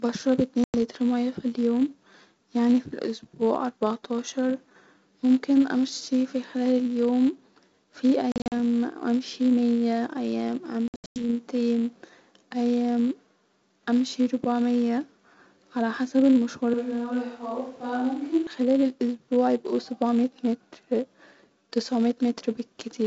بشرب اتنين لتر ميه في اليوم-يعني في الاسبوع اربعتاشر-ممكن امشي في خلال اليوم في ايام-امشي ميه-ايام امشي متين-ايام امشي ربعو(ميه-علي حسب المشوار الي انا رايحاه-ممكن خلال الاسبوع يبقو سبعوميت متر تسعوميه متر بالكتير